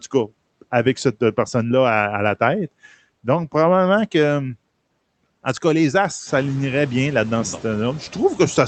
tout cas, avec cette personne-là à, la tête. Donc, probablement que. En tout cas, les As s'aligneraient bien là-dedans. Je trouve que ça